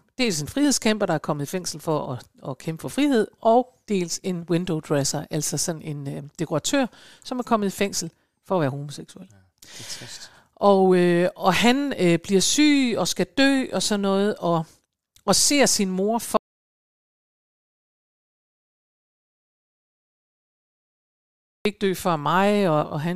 dels en frihedskæmper, der er kommet i fængsel for at, at kæmpe for frihed, og dels en window dresser, altså sådan en øh, dekoratør, som er kommet i fængsel for at være homoseksuel. Ja, det er trist. Og, øh, og han øh, bliver syg og skal dø og sådan noget, og, og ser sin mor for ikke dø for mig, og, og han